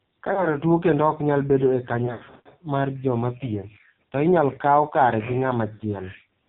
Ka ng'ato tuo kendo ok nyal bedo e kanyakla mar jo mapiem, to inyalo kaw kare gi ng'ama chielo.